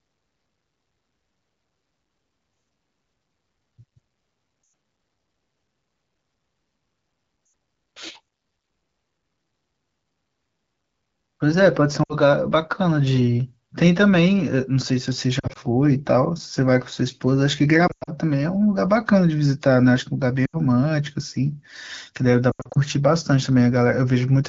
Pois é, pode ser lugar bacana de ir. Tem também, eh, não sei se você já foi e tal, se você vai com sua esposa, acho que Gramado também é um lugar bacana de visitar, né? Acho que é um lugar bem romântico, assim, que deve dar pra curtir bastante também, a galera. Eu vejo muita